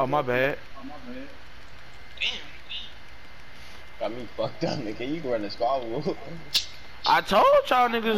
Oh my bad. Got me fucked up, nigga. You run a squad I told y'all niggas,